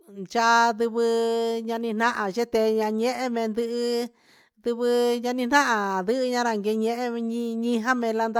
cha ndivɨ ani nahan yete a nehen meen ndihi ndivɨ a ni ndaha ndihi a ran guee iin iin jame landa